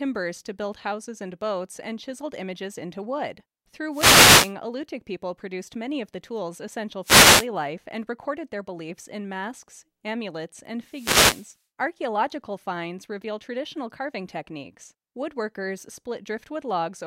timbers to build houses and boats, and chiseled images into wood. Through woodworking, Alutiiq people produced many of the tools essential for daily life and recorded their beliefs in masks, amulets, and figurines. Archaeological finds reveal traditional carving techniques. Woodworkers split driftwood logs